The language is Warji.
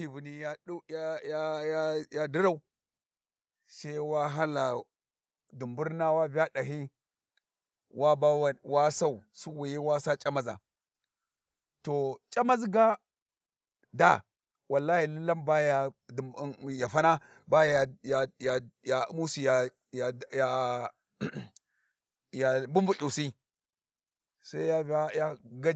vuni ya dirau, sai wa hala duburna wa vya ɗahyi, wa ba wa sai suwuyi wa sa c'amaza, to c'amazi ga daa wallhi lillan ba ya di ghiyafana ba ya u'musi ya ya ya ya ya mbumbulthusi sai ya vya ya gaja